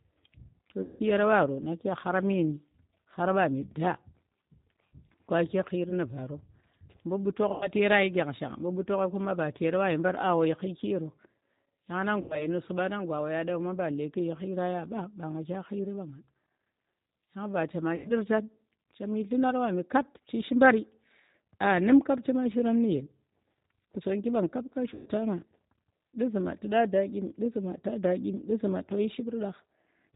To yaar mbaro na ke khar meeni, khar mbami ndaa, to kayi ki khiri nu̱ varo mu mbu̱ tongh tu̱ yaarang yi ngengsaheng mu̱ mbu̱ tongh kuma ba tu̱ yaar wayshi mbari a woi khiki yero yang nang nusu 1a nang gwa wonyang nɗau mba belle ku̱ yi khirang ya ba nga kya khiri 1a nga yang ba chema nɗu̱rtang chem yi nllu̱nar wami kap tu̱ shi mbari aa nu̱m kap chema shirang nu̱ yen Qusonggi bang kap ka shwata nga nɗu̱ zhum tu̱ ɗa daa ɗyim, nɗu zhu̱ma ta daa ɗyin nɗu zhu̱ma to shiip runɗang,